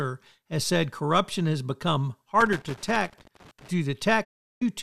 has said corruption has become harder to detect, to detect due